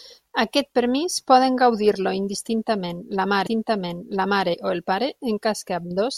Aquest permís poden gaudir-lo indistintament la mare o el pare en cas que ambdós